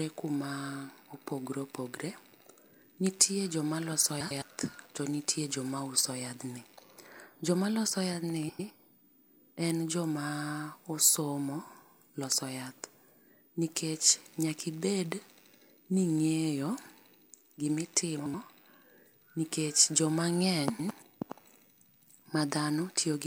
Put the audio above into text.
kuma opogore opogore. Nitie jo maloso yath to nitie jo ma uso yadhni. Jo maloso yadhni en jo ma osomo loso yath nikech nyaka ibed ni ing'eyo gi ma itimo nikech jo ma ng'eny ma dhano tiyo gi